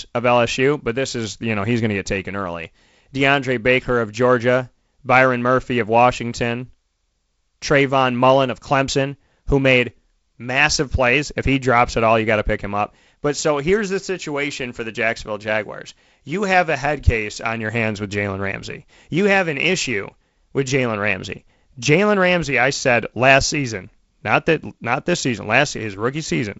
of LSU, but this is, you know, he's going to get taken early. DeAndre Baker of Georgia, Byron Murphy of Washington, Trayvon Mullen of Clemson, who made massive plays. If he drops at all, you got to pick him up. But so here's the situation for the Jacksonville Jaguars you have a head case on your hands with Jalen Ramsey, you have an issue with Jalen Ramsey. Jalen Ramsey, I said last season, not that not this season, last his rookie season,